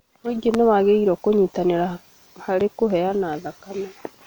Mũingĩ nĩwagĩrĩirwo nĩ kũnyitanĩra harĩ kũheana thakame